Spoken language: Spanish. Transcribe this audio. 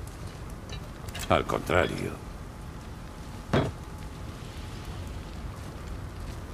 Al contrario,